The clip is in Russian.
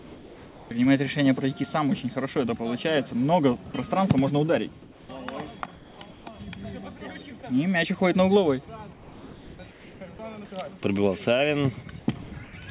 Принимает решение пройти сам, очень хорошо это получается. Много пространства, можно ударить. И мяч уходит на угловой. Пробивал Савин.